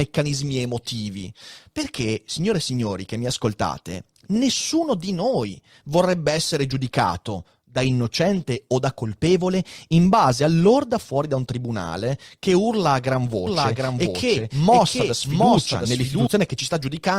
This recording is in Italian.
meccanismi emotivi. Perché, signore e signori che mi ascoltate, nessuno di noi vorrebbe essere giudicato da innocente o da colpevole in base all'orda fuori da un tribunale che urla a gran voce e che, mossa da sfiducia nell'istituzione che ci sta giudicando,